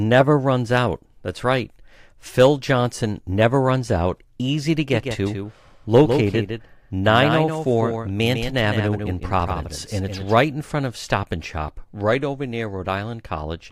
never runs out. That's right. Phil Johnson never runs out. Easy to get to. Located 904 Manton Avenue in Providence. And it's right in front of Stop and Shop, right over near Rhode Island College.